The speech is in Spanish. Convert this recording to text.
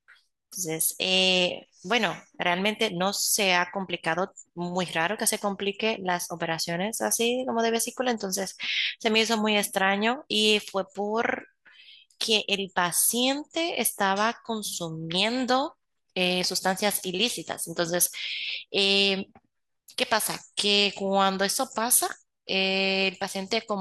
Entonces, eh, bueno, realmente no se ha complicado, muy raro que se complique las operaciones así como de vesícula, entonces se me hizo muy extraño y fue por que el paciente estaba consumiendo eh, sustancias ilícitas. Entonces, eh, ¿qué pasa? Que cuando eso pasa, eh, el paciente